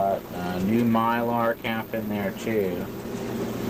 got a new mylar cap in there too. I